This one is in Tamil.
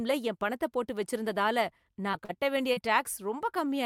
என் பணத்தை போட்டு வச்சிருந்ததால, நான் கட்ட வேண்டிய டாக்ஸ் ரொம்ப